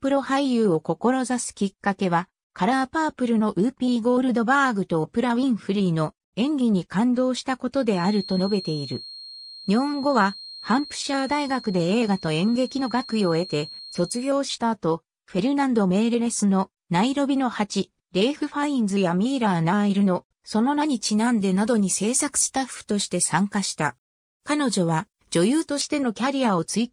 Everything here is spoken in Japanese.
プロ俳優を志すきっかけは、カラーパープルのウーピー・ゴールドバーグとオプラ・ウィンフリーの演技に感動したことであると述べている。日本語は、ハンプシャー大学で映画と演劇の学位を得て、卒業した後、フェルナンド・メールレスのナイロビの8、レイフ・ファインズやミーラー・ナイルのその名にちなんでなどに制作スタッフとして参加した。彼女は女優としてのキャリアを追